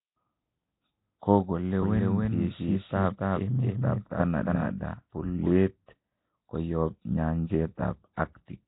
Kogolewen jesiit ab emet ab Canada boleet koyoob nyenjeet ab Arctic.